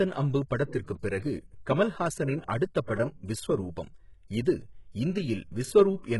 அம்பு படத்திற்குப் பிறகு கமல்ஹாசனின் அடுத்த படம் விஸ்வரூபம் இது இந்தியில் விஸ்வரூப்